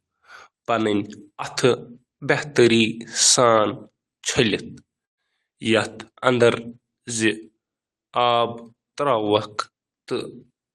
پنٕنۍ اَتھٕ صحیح پٲٹھۍ چھلنہٕ خٲطرٕ ہیٚکِو تُہۍ یِمَن مرحلَن پٮ۪ٹھ عمل کٔ پنٕنۍ اَتھٕ کٔرِو صاف، وَسان آبہٕ سۭتۍ